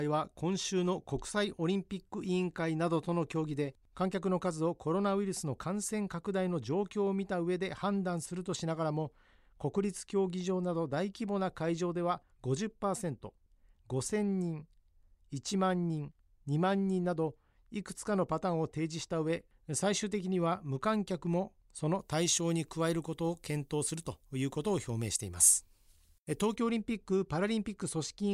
は今週の国際オリンピック委員会などとの協議で観客の数をコロナウイルスの感染拡大の状況を見た上で判断するとしながらも国立競技場など大規模な会場では 50%5000 人1万人2万人などいくつかのパターンを提示した上最終的には無観客もその対象に加えることを検討するということを表明しています。東京オリンピック・パラリンピック組織委